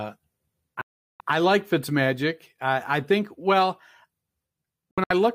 I I like Fitzmagic. I, I think well, when I look